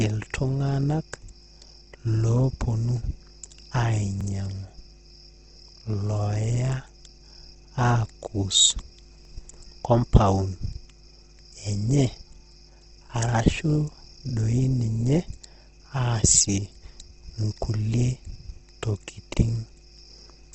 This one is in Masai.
iltunganak loponu ainyiangu , loya akus compound enye , arashu doi ninye aasie nkunyie tokitin